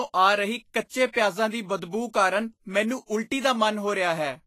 ਆ ਰਹੀ ਕੱਚੇ ਪਿਆਜ਼ਾਂ ਦੀ ਬਦਬੂ ਕਾਰਨ ਮੈਨੂੰ ਉਲਟੀ ਦਾ ਮਨ ਹੋ ਰਿਹਾ ਹੈ।